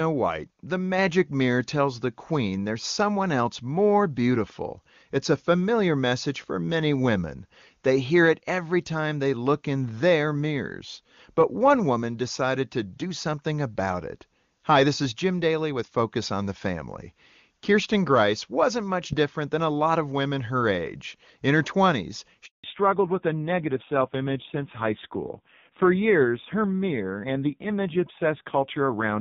White, the magic mirror tells the queen there's someone else more beautiful. It's a familiar message for many women. They hear it every time they look in their mirrors. But one woman decided to do something about it. Hi, this is Jim Daly with Focus on the Family. Kjerstin Gruys wasn't much different than a lot of women her age. In her 20s, she struggled with a negative self image since high school. For years, her mirror and the image obsessed culture around